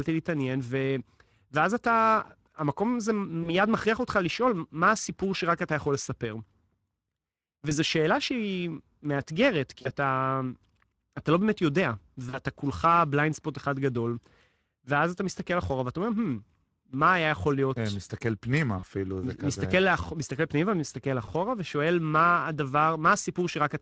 להתעניין, ו, ואז אתה, המקום הזה מיד מכריח אותך לשאול, מה הסיפור שרק אתה יכול לספר? וזו שאלה שהיא מאתגרת, כי אתה, אתה לא באמת יודע, ואתה כולך בליינד ספוט אחד גדול, ואז אתה מסתכל אחורה ואתה אומר, hmm, מה היה יכול להיות... אה, מסתכל פנימה אפילו, זה כזה... מסתכל, לאח... מסתכל פנימה ומסתכל אחורה ושואל מה הדבר, מה הסיפור שרק אתה